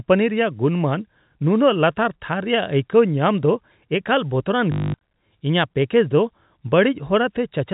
Company ᱨᱮᱭᱟᱜ ᱜᱩᱱᱢᱟᱱ ᱱᱩᱱᱟᱹᱜ ᱞᱟᱛᱟᱨ ᱛᱷᱟᱨ ᱨᱮᱭᱟᱜ ᱟᱹᱭᱠᱟᱹᱣ ᱧᱟᱢ ᱫᱚ ᱮᱠᱟᱞ ᱵᱚᱛᱚᱨᱟᱱ ᱾ ᱤᱧᱟᱹᱜ ᱯᱮᱹᱠᱮᱡ ᱫᱚ ᱵᱟᱹᱲᱤᱡ ᱦᱚᱨᱟᱛᱮ ᱪᱟᱪᱟᱞᱟᱣ